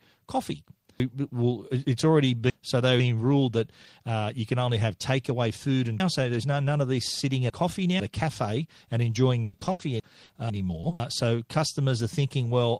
coffee. So they will. It's already been ruled that uh, you can only have takeaway food and coffee now. So there's no, none of this sitting at a cafe and enjoying your coffee anymore. Uh, so customers are thinking, well,